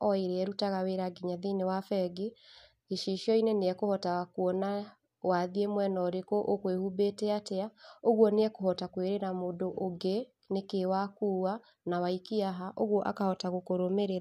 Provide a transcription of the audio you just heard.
oĩrĩa ĩrutaga wĩra thĩinĩ wa bengi, gĩcicio-inĩ nĩekũhota kuona wathiĩ mwena ũrĩkũ, ũkwĩhumbĩte atĩa, ũguo nĩekũhota kwĩrĩra mũndũ ũngĩ nĩkĩĩ wakuwa na waikia ha, ũguo akahota gũkũrũmĩrĩra